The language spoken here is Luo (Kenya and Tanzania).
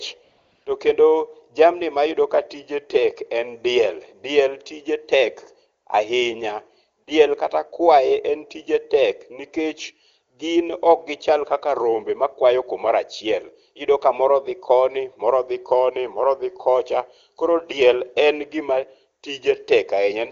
To kendo jamni ma iyudo ka tije tek en diel. Diel tije tek ahinya. Diel kata kwaye en tije tek nikech gin ok gichal kaka rombe makwayo kumoro achiel. Iyudo ka moro odhi koni, moro odhi koni to moro odhi kocha, koro diel en gima tije tek ahinya en